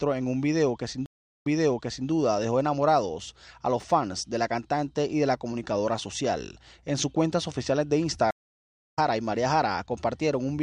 en un video que sin duda dejó enamorados a los fans de la cantante y de la comunicadora social. En sus cuentas oficiales de Instagram, Jara y María Jara compartieron un